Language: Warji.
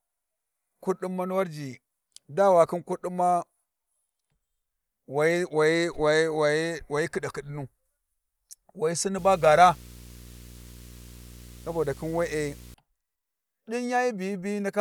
kurdin mani Warji daa wa khin kurdin ma wa wa wa wa khidakhi damu wa hyi sunnu ba gaara saboda khin we'e din yani bu hyi biyi hyi ndaka